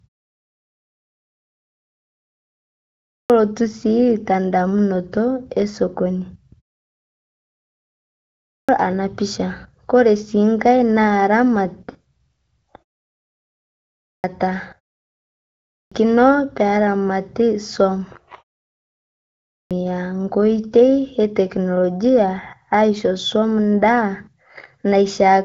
kelotuu sii tendamunoto esokoni ana picha, kore sii ng'ai naa ramat kata nairirikino neramati suom aitumia nkoitei eteknologia aisho suom ndaa naishiakino